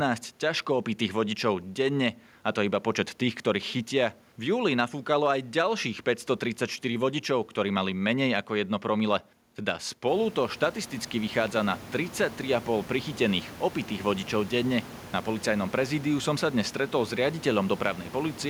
ťažko opitých vodičov denne, a to iba počet tých, ktorých chytia. V júli nafúkalo aj ďalších 534 vodičov, ktorí mali menej ako jedno promile. Teda spolu to štatisticky vychádza na 33,5 prichytených opitých vodičov denne. Na policajnom prezídiu som sa dnes stretol s riaditeľom dopravnej policie,